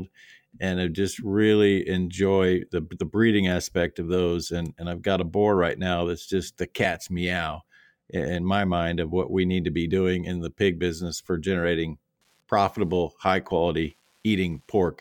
and I just really enjoy the the breeding aspect of those. And and I've got a boar right now that's just the cat's meow in my mind of what we need to be doing in the pig business for generating profitable, high quality eating pork.